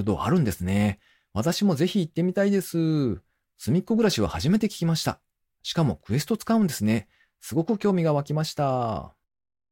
ドあるんですね。私もぜひ行ってみたいです。すみっこ暮らしは初めて聞きました。しかもクエスト使うんですね。すごく興味が湧きました。